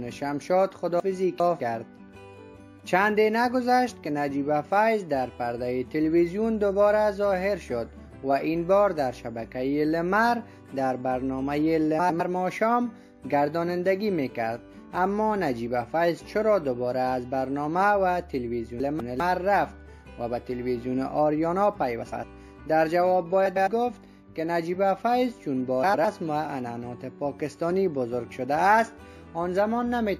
شمشاد خداحافظی کرد چندی نگذشت که نجیب فیض در پرده تلویزیون دوباره ظاهر شد و این بار در شبکه لمر در برنامه لمر ماشام گردانندگی میکرد اما نجیب فیض چرا دوباره از برنامه و تلویزیون لمر رفت و به تلویزیون آریانا پیوست در جواب باید گفت که نجیب فیض چون با رسم و انانات پاکستانی بزرگ شده است آن زمان نمی